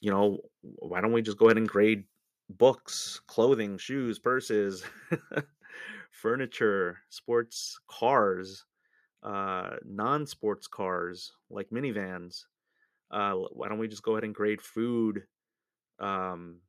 you know, why don't we just go ahead and grade books, clothing, shoes, purses, furniture, sports cars, uh, non sports cars like minivans? Uh, why don't we just go ahead and grade food, um,